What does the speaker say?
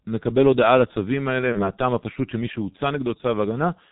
מקבל הודעה על הצווים האלה מהטעם הפשוט שמי שהוצא נגדו צו הגנה,